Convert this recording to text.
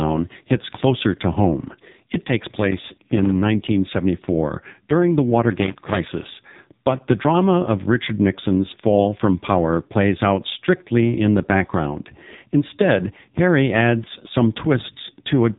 Down, hits closer to home. It takes place in 1974, during the Watergate crisis. But the drama of Richard Nixon's fall from power plays out strictly in the background. Instead, Harry adds some twists to a